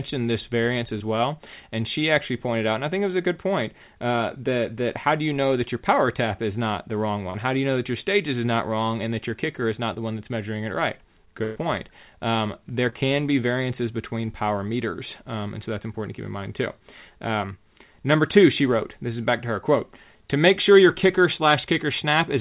mentioned this variance as well, and she actually pointed out, and I think it was a good point, uh, that, that how do you know that your power tap is not the wrong one? How do you know that your stages is not wrong and that your kicker is not the one that's measuring it right? good point. Um, there can be variances between power meters, um, and so that's important to keep in mind too. Um, number two, she wrote. This is back to her quote. To make sure your kicker slash kicker snap is